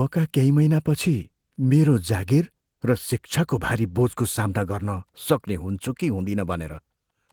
अबका केही महिनापछि मेरो जागिर र शिक्षाको भारी बोझको सामना गर्न सक्ने हुन्छु कि हुँदिन भनेर